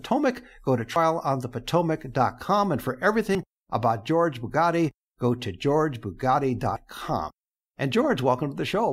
Potomac, go to trialonthepotomac.com. And for everything about George Bugatti, go to georgebugatti.com. And George, welcome to the show.